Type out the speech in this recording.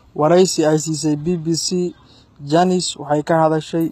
Wareysi ay siisay BBC, Janice waxay ka hadashay